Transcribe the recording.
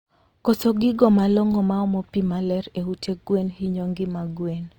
Koso gigo malongo maomo pii maler e ute gwen hinyo ngima gwen